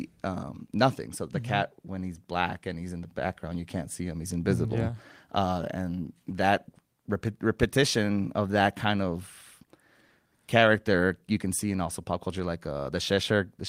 um, nothing. So the mm-hmm. cat, when he's black and he's in the background, you can't see him; he's invisible. Yeah. Uh, and that rep- repetition of that kind of character you can see in also pop culture, like uh, the Cheshire the